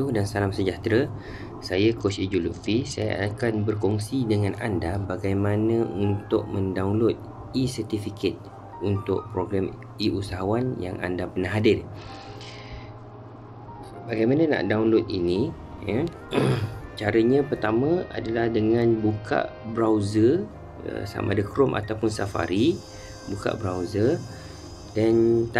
dan salam sejahtera. Saya Coach Ijul Lutfi. Saya akan berkongsi dengan anda bagaimana untuk mendownload e-certificate untuk program e-usahawan yang anda pernah hadir. Bagaimana nak download ini? Ya? Caranya pertama adalah dengan buka browser Eh, sama ada Chrome ataupun Safari buka browser dan